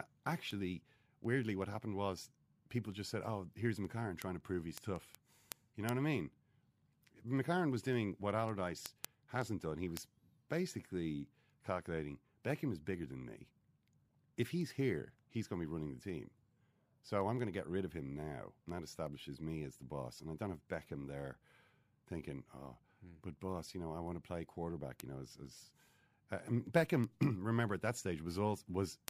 that. Actually, weirdly, what happened was people just said, "Oh, here's McClaren trying to prove he's tough." You know what I mean? McClaren was doing what Allardyce hasn't done. He was basically calculating Beckham is bigger than me. If he's here, he's going to be running the team. So I'm going to get rid of him now. And that establishes me as the boss. And I don't have Beckham there thinking, oh, mm. but boss, you know, I want to play quarterback, you know, as, as uh, Beckham, remember at that stage, was was